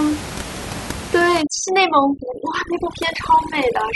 对，是内蒙古，哇，那部片超美的，